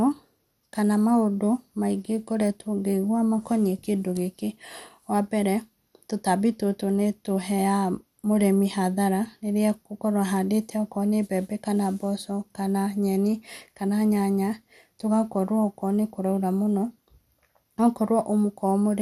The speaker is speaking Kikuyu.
kana maũndũ maingĩ ngoretwo ngĩigua makoniĩ kĩndũ gĩkĩ. Wambere, tũtambi tũtũ nĩ tũheaga mũrĩmi hathara rĩrĩa egũkorwo ahandĩte okorwo nĩ mbembe kana mboco kana nyeni kana nyanya, tũgakorwo okorwo nĩ kũraura mũno, okorwo